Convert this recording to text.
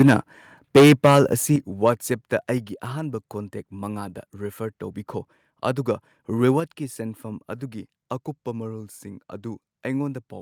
ꯄꯦꯄꯥꯜ ꯑꯁꯤ ꯋꯥꯆꯦꯞꯇ ꯑꯩꯒꯤ ꯑꯍꯥꯟꯕ ꯀꯟꯇꯦꯛ ꯃꯉꯥꯗ ꯔꯤꯐꯔ ꯇꯧꯕꯤꯈꯣ ꯑꯗꯨꯒ ꯔꯤꯋꯥꯔꯗꯀꯤ ꯁꯦꯟꯐꯝ ꯑꯗꯨꯒꯤ ꯑꯀꯨꯞꯄ ꯃꯥꯔꯣꯜꯁꯤꯡ ꯑꯗꯨ ꯑꯩꯉꯣꯟꯗ ꯄꯥꯎ